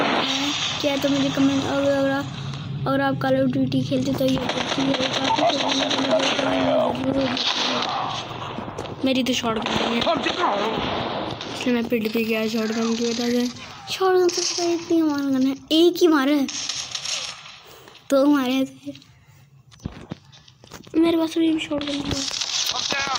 आपकी क्या है तो मुझे कमेंट और अगर आप और आप कॉल ऑफ ड्यूटी खेलते तो ये तो मेरी तो शॉर्ट गन है इसलिए मैं पिट भी गया शॉर्ट गन की वजह से शॉर्ट गन तो इतनी हमारा गन है एक ही मारा है दो मारे थे मेरे पास तो भी शॉर्ट गन है